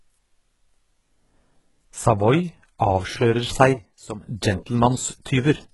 Savoy avslører seg som gentlemanstyver.